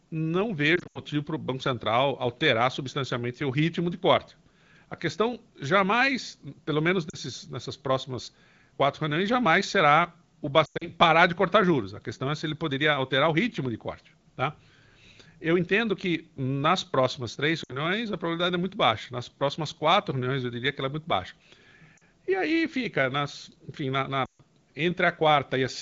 não vejo motivo para o Banco Central alterar substancialmente o ritmo de corte. A questão jamais, pelo menos nesses, nessas próximas quatro reuniões, jamais será o Bacen parar de cortar juros. A questão é se ele poderia alterar o ritmo de corte. Tá? Eu entendo que nas próximas três reuniões a probabilidade é muito baixa. Nas próximas quatro reuniões eu diria que ela é muito baixa. E aí fica, nas, enfim, na, na, entre a quarta e a